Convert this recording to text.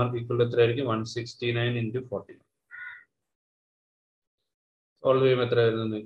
mark equal എത്ര ആയിരിക്കും one sixty nine into forty solve ചെയ്യുമ്പോൾ എത്ര വരുന്നത്